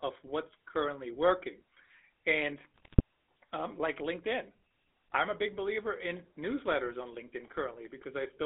of what's currently working. And um, like LinkedIn, I'm a big believer in newsletters on LinkedIn currently because I still